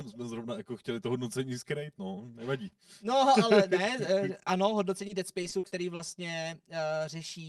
jsme zrovna jako chtěli to hodnocení skrejt, no, nevadí. No, ale ne, eh, ano, hodnocení Dead Spaceu, který vlastně uh, řeší